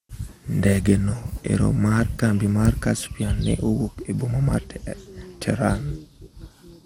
Ndege no ero mar kambi mar Caspian ne owuok e boma mar Tehran.